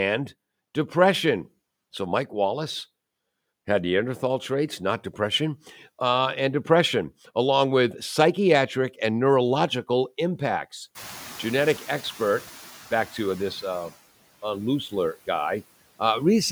and depression. So Mike Wallace had Neanderthal traits, not depression, uh, and depression, along with psychiatric and neurological impacts. Genetic expert, back to this uh, on Loosler guy, uh, research